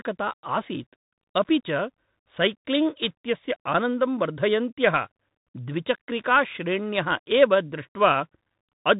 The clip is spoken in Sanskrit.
आवश्यकता आसीत्, अपि च सैक्लिङ्ग् इत्यस्य आनन्दं वर्धयन्त्यः द्विचक्रिकाश्रेण्यः एव दृष्ट्वा